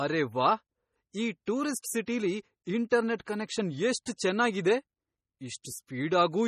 ಅರೇ ವಾಹ್! ಈ ಟೂರಿಸ್ಟ್ ಸಿಟಿಲಿ ಇಂಟರ್ನೆಟ್ ಕನೆಕ್ಷನ್ ಎಷ್ಟ್ ಚೆನ್ನಾಗಿದೆ, ಎಷ್ಟ್ ಸ್ಪೀಡಾಗೂ